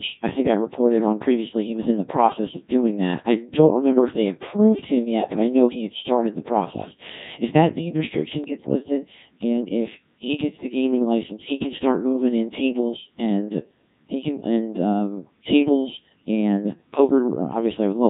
which I think I reported on previously. He was in the process of doing that. I don't remember if they approved him yet, but I know he had started the process. If that deed restriction gets lifted and if he gets the gaming license, he can start moving in tables and he can and um, tables and poker. Obviously, I would love